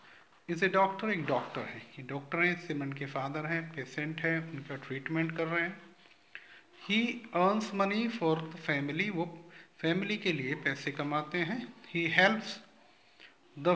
is a doctor एक doctor है ये डॉक्टर हैं सिमरन के फादर हैं पेशेंट हैं उनका ट्रीटमेंट कर रहे हैं he earns money for the family वो फैमिली के लिए पैसे कमाते हैं ही हेल्प्स द